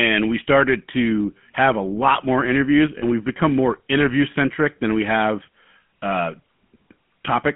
and we started to have a lot more interviews and we've become more interview centric than we have uh topic